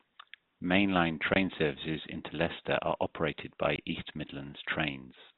Main line train services into Leicester are operated by East Midlands Trains.